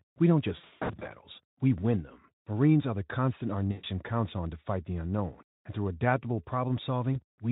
we don't just fight battles, we win them. Marines are the constant our nation counts on to fight the unknown. And through adaptable problem solving, we